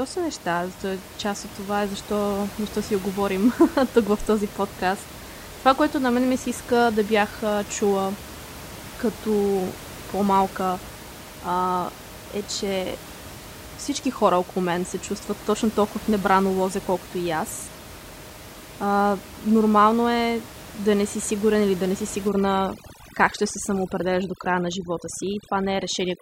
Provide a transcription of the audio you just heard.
доста неща. Зато част от това е защо, защо си оговорим тук в този подкаст. Това, което на мен ми се иска да бях чула като по-малка, а, е, че всички хора около мен се чувстват точно толкова в небрано лозе, колкото и аз. А, нормално е да не си сигурен или да не си сигурна как ще се самоопределяш до края на живота си. И това не е решение,